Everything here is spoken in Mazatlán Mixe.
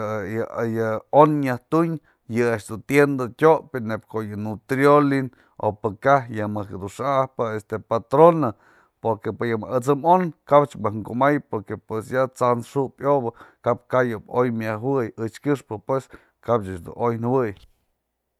yë-yë on nyaj tun yë a'ax dun tienda tyopë, neyb ko'o yë nutrioli o pëka'aj yë mëjk dun xa'ajpë este patrona porque pë yë mejk atsë'ëm on ka'ap mëjk kumay porque t'san xu'upë yobä kap ka'ay oy myajëwëy ech këxpë pues, kap ech dun oy nëwëy.